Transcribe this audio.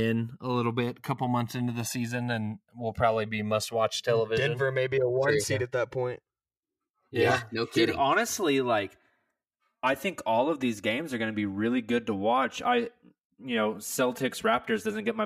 in a little bit, couple months into the season, and will probably be must-watch mm. television. Denver maybe a one seed at that point. Yeah, yeah no kidding. Dude, honestly, like I think all of these games are going to be really good to watch. I you know, Celtics Raptors doesn't get my